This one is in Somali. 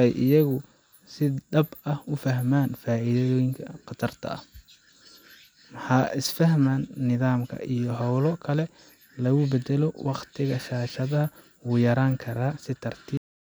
ay iyagu si dhab ah u fahmaan faa’iidada iyo khatarta. Marka isfaham, nidaam, iyo hawlo kale lagu beddelo, waqtiga shaashadda wuu yaraan karaa si tartiib oo